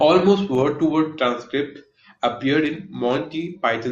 almost word-for-word transcript appeared in "Monty Python's